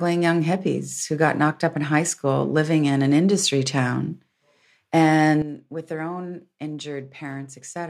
young hippies who got knocked up in high school living in an industry town and with their own injured parents, etc.